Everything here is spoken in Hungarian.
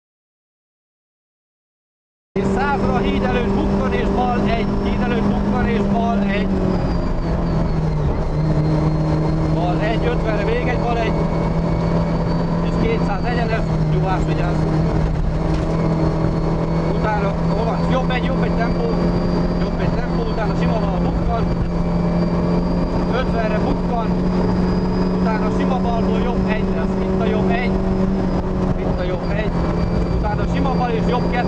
És 100-ra híd előtt bukkan és bal egy, híd előtt bukkan és bal egy. Bal egy, 50-re még egy bal egy, és 200 egyenes, nyugás vigyázz. Utána, hol van? Jobb egy, jobb egy tempó, jobb egy tempó, utána sima bal bukkan, 50-re bukkan, utána sima balból jobb egy lesz, itt a jobb egy, itt a jobb egy, utána sima bal és jobb kettő,